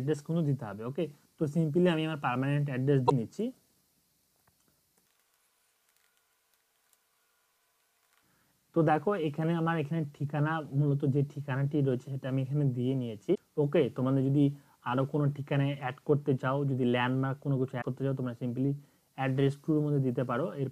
address কিন্তু দিতে হবে ওকে তো সিম্পলি আমি আমার পারমানেন্ট অ্যাড্রেস নিচ্ছি তো দেখো এখানে আমার এখানে ঠিকানা মূলত যে ঠিকানাটি রয়েছে সেটা আমি এখানে দিয়ে নিয়েছি ওকে তোমাদের যদি আরও কোনো ঠিকানায় অ্যাড করতে চাও যদি ল্যান্ডমার্ক কোনো কিছু করতে চাও তোমরা সিম্পলি অ্যাড্রেস ট্রুর মধ্যে দিতে পারো